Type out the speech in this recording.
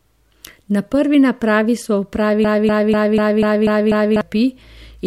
Na prvi napravi so opravili terapij